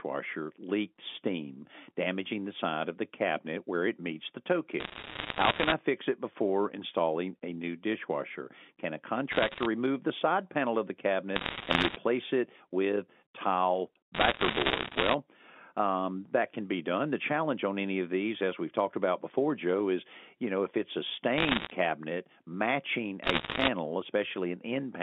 dishwasher leaked steam, damaging the side of the cabinet where it meets the toe kick. How can I fix it before installing a new dishwasher? Can a contractor remove the side panel of the cabinet and replace it with tile backer board? Well, um, that can be done. The challenge on any of these, as we've talked about before, Joe, is you know if it's a stained cabinet matching a panel, especially an end